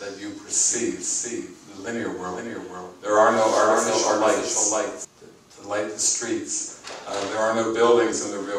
that you perceive, the linear world. There are no artificial lights to light the streets. Uh, there are no buildings in the real